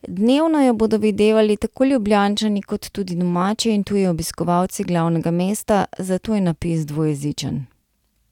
Dnevno jo bodo videvali tako Ljubljančani kot tudi domači in tuji obiskovalci glavnega mesta, zato je napis dvojezičen.